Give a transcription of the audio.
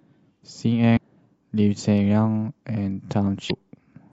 Sim Ann Lee Hsien Yang and Tay Chin Yoo